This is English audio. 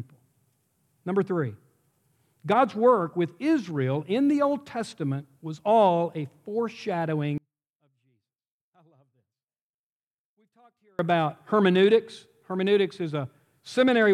people. Number three, God's work with Israel in the Old Testament was all a foreshadowing of Jesus. I love this. We've talked here about hermeneutics. Hermeneutics is a seminary